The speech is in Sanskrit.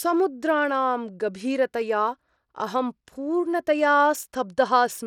समुद्राणां गभीरतया अहं पूर्णतया स्तब्धः अस्मि!